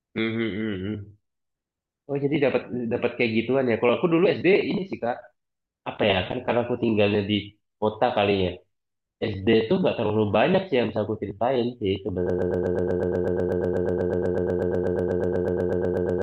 Hmm, hmm, hmm, hmm. Oh jadi dapat dapat kayak gituan ya. Kalau aku dulu SD ini sih Kak, apa ya kan karena aku tinggalnya di kota kali ya. SD itu nggak terlalu banyak sih yang bisa aku ceritain sih sebenarnya.